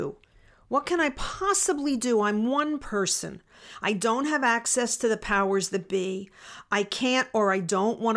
What can I possibly do? I'm one person. I don't have access to the powers that be. I can't or I don't want